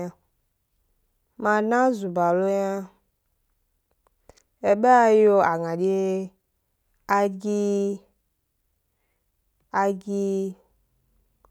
yna, ma dna zuba lo yna, eɗe a yio a gna dye a gi a gi